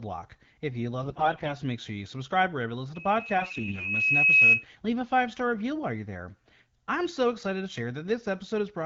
Block. If you love the podcast, make sure you subscribe wherever you listen to podcasts so you never miss an episode. Leave a five star review while you're there. I'm so excited to share that this episode is brought